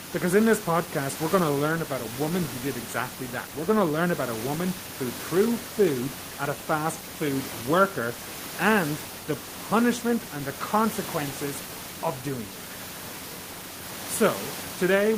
Because in this podcast, we're going to learn about a woman who did exactly that. We're going to learn about a woman who threw food at a fast food worker and the punishment and the consequences of doing that. So, today